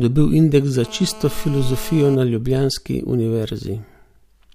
dobil indeks za čisto filozofijo na ljubljanski univerzi.